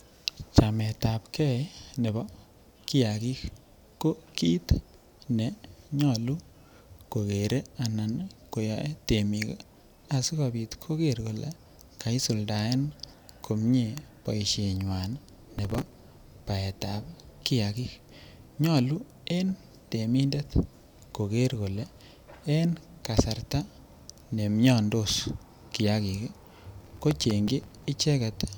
Chametab kee nebo kiakik ko kiit nenyolu kokere anan koyoe temik asikobit koker kolee kaisuldaen komnye boishenywan nebo baetab kiakik, nyolu en temindet koker kolee en kasarta nemiondos kiakik kochengyi icheket